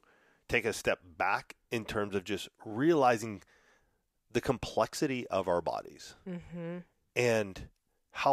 take a step back in terms of just realizing the complexity of our bodies. Mm-hmm. And how